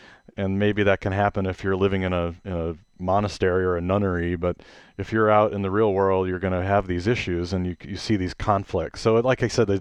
and maybe that can happen if you're living in a, in a monastery or a nunnery, but if you're out in the real world, you're going to have these issues and you, you see these conflicts. So, like I said, the